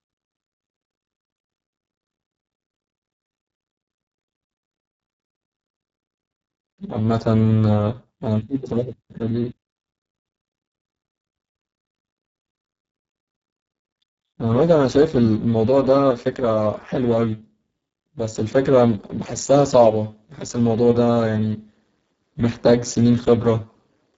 عامة آه، انا بشوف بصراحة الفكرة دي عامة أنا شايف الموضوع ده فكرة حلوة أوي بس الفكرة بحسها صعبة بحس الموضوع ده يعني محتاج سنين خبرة